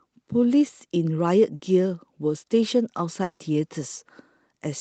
police in riot gear were stationed outside theatres as